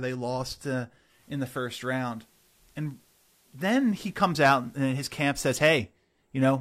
they lost uh, in the first round, and then he comes out and his camp says, "Hey, you know,